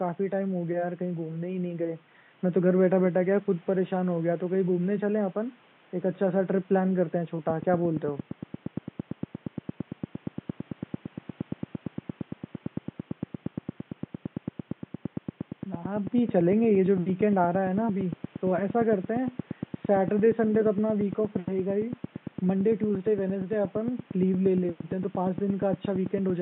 काफी टाइम हो गया यार कहीं घूमने ही नहीं गए मैं तो घर बैठा बैठा क्या खुद परेशान हो गया तो कहीं घूमने चले अपन एक अच्छा सा ट्रिप प्लान करते हैं छोटा क्या बोलते हो आप भी चलेंगे ये जो वीकेंड आ रहा है ना अभी तो ऐसा करते हैं सैटरडे संडे तो अपना वीक ऑफ रहेगा ही मंडे ट्यूसडे वेनेसडे अपन लीव ले लेते हैं तो पांच दिन का अच्छा वीकेंड हो